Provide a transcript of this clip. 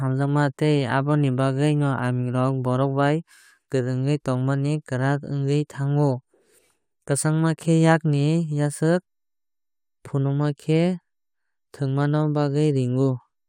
hamjakma bai tei aboni bagwi no aaming rok borok bai kwrwngwi tongmani kwrak wngwi thango. Kwchangma khe yakni yakchu phunukma khe thwngna bagwi ringo.